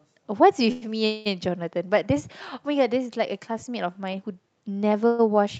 what's with me and Jonathan but that's oh-my-god there's this classmate of mine who never wash